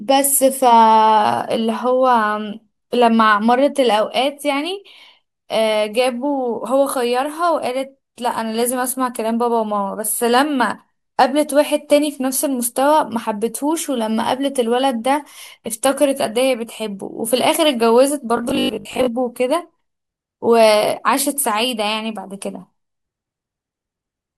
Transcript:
بس ف اللي هو لما مرت الأوقات يعني آه، جابوا هو خيرها وقالت لا أنا لازم أسمع كلام بابا وماما بس لما قابلت واحد تاني في نفس المستوى ما حبتهوش ولما قابلت الولد ده افتكرت قد ايه هي بتحبه وفي الآخر اتجوزت برضو اللي بتحبه وكده وعاشت سعيدة يعني بعد كده